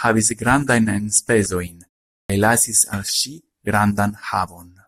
havis grandajn enspezojn kaj lasis al ŝi grandan havon.